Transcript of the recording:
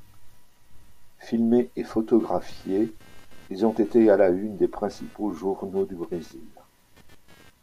Filmés et photographiés, ils ont été à la une des principaux journaux du Brésil.